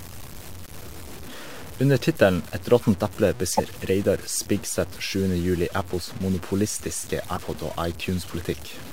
Under tittelen "Et råttent eple" beskriver Reidar Spigseth 7. juli Apples monopolistiske iPod- og iTunes-politikk.